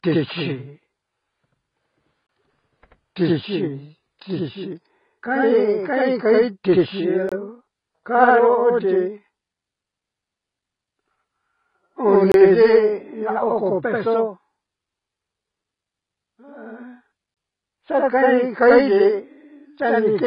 tichí, tichí, tichí, kain kai tichí caro ho ti oniti na oko peso, ha xakain kaití ta ni